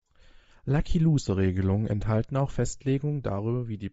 Lucky-Loser-Regelungen enthalten auch Festlegungen darüber, wie die